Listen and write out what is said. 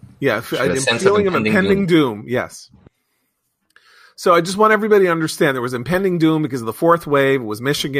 yeah a, a sense feeling of impending, of impending doom. doom yes so I just want everybody to understand there was impending doom because of the fourth wave. It was Michigan.